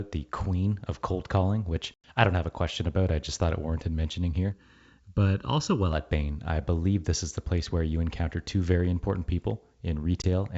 the Queen of Cold Calling, which I don't have a question about. I just thought it warranted mentioning here. But also, while at Bain, I believe this is the place where you encounter two very important people in retail